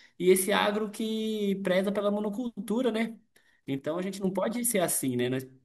e esse agro que preza pela monocultura, né? Então a gente não pode ser assim, né? Nós